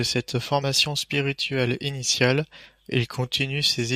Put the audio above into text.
cette formation spirituelle initiale, il continue ses